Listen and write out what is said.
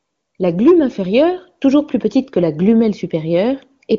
La glume inférieure, toujours plus petite que la glumelle supérieure, est